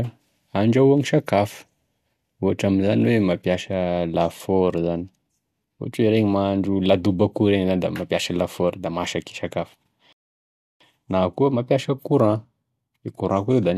handrahoagny sakafo, ohatra amizany hoe mampiasa lafôry zany ohatra hoe iregny mahandro ladobo akoho regny zany da mampiasa lafôry da masaky e sakafo, na koa mampiasa courant, ny courant koa zao da